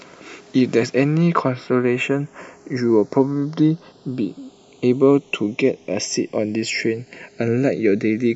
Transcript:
if that's any consolation you'll probably be able to get A seat on these trains unlike your daily